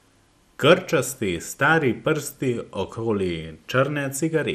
Grčasti stari prsti okoli črne cigarete.